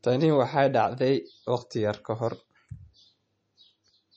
Tani waxay dhacday wakhti yar ka hor